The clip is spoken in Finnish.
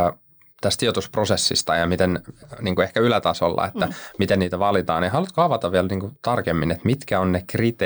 tästä sijoitusprosessista ja miten niin kuin ehkä ylätasolla, että mm. miten niitä valitaan. Ja haluatko avata vielä niin kuin tarkemmin, että mitkä on ne kriteerit